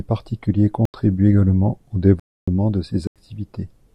particuliers contribue également au développement de ses activités.